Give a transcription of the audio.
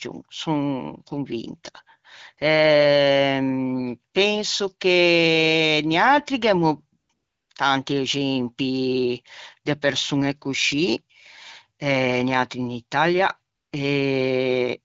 e penso che noiatri gh'emmo tanti exempi de persoñe coscì noiatri in Italia e